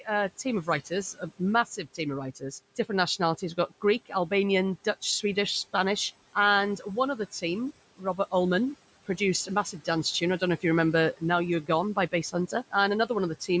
a team of writers, a massive team of writers, different nationalities. We've got Greek, Albanian, Dutch, Swedish, Spanish. And one other team, Robert Uhlmann, produced a massive dance tune. I don't know if you remember Now You're Gone by Basshunter. And another one of the team,